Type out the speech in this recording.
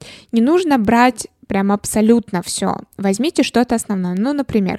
Не нужно брать прям абсолютно все. Возьмите что-то основное. Ну, например,